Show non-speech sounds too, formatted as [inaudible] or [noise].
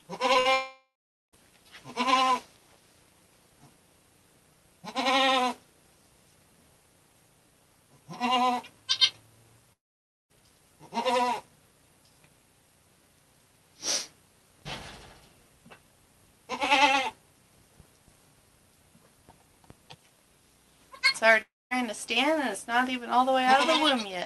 It's already trying to stand and it's not even all the way out of the [laughs] womb yet.